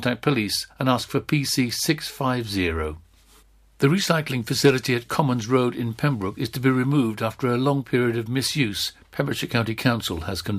contact police and ask for PC 650. The recycling facility at Commons Road in Pembroke is to be removed after a long period of misuse, Pembrokeshire County Council has